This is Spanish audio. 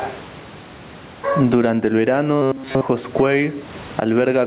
Durante el verano, Soho Square alberga